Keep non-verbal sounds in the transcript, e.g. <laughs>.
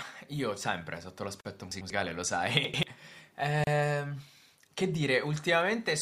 Io sempre, sotto l'aspetto musicale, lo sai. <laughs> Ehm, che dire, ultimamente